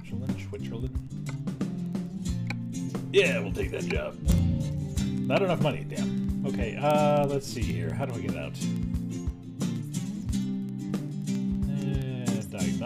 Switzerland, Switzerland. Yeah, we'll take that job. Not enough money, damn. Okay, uh, let's see here. How do I get out? Uh,